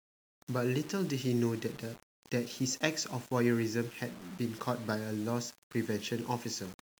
but little did he know that that his acts of voyeurism had been caught by a loss prevention officer